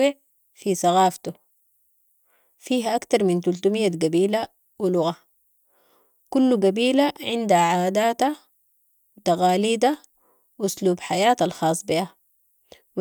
في ثقافته، فيها اكتر من تلتمية قبيلة و لغة، كل قبيلة عندها عاداتها و تقاليدها و اسلوب حياتها الخاص بيها و